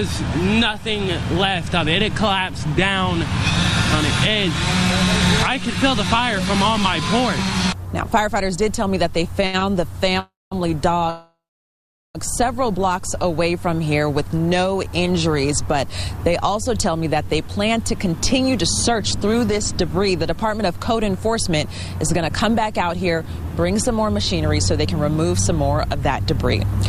nothing left of it. It collapsed down on the edge. I could feel the fire from on my porch. Now, firefighters did tell me that they found the family dog several blocks away from here with no injuries, but they also tell me that they plan to continue to search through this debris. The Department of Code Enforcement is going to come back out here, bring some more machinery so they can remove some more of that debris.